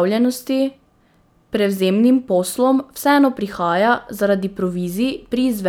izpostavljenosti prevzemnim poslom vseeno prihaja zaradi provizij pri